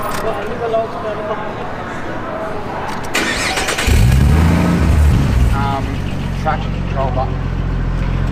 um, traction control button.